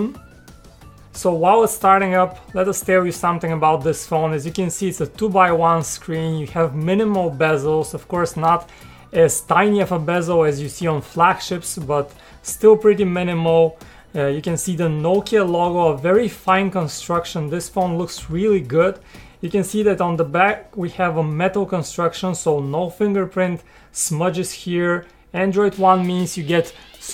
So while it's starting up, let us tell you something about this phone. As you can see, it's a 2x1 screen. You have minimal bezels, of course not as tiny of a bezel as you see on flagships, but still pretty minimal. Uh, you can see the Nokia logo, a very fine construction. This phone looks really good you can see that on the back we have a metal construction, so no fingerprint, smudges here. Android One means you get